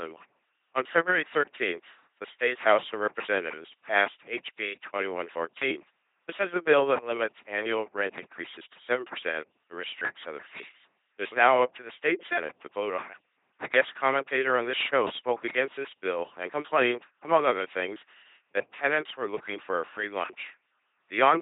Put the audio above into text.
Lynnwood. On February 13th, the State House of Representatives passed HB 2114. This is the bill that limits annual rent increases to 7% and restricts other fees. It is now up to the State Senate to vote on it. A guest commentator on this show spoke against this bill and complained, among other things, that tenants were looking for a free lunch. The